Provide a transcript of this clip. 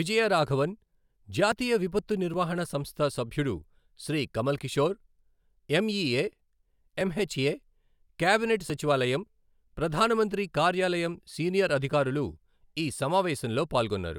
విజయరాఘవన్, జాతీయ విపత్తు నిర్వహణ సంస్థ సభ్యుడు Shri Kamal Kishore, MEA, MHA, cabinet సచివాలయం, ప్రధానమంత్రి కార్యాలయం సీనియర్ అధికారులు ఈ సమావేశంలో పాల్గొన్నారు.